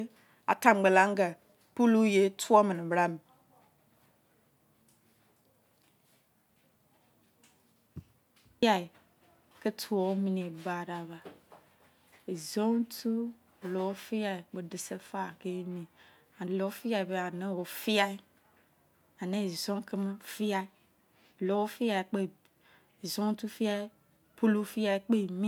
atagbalaga pu-lu ya tho menu bra-me fia ke tho mene sba da-be izon- tu loi fia kpo dise da, loi fia-me enene o-fia izon-keme fia loi fia kpo izontu fia po-lu fia kpe emi